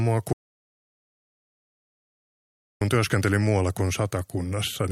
mua, kun kun työskentelin muualla kuin satakunnassa,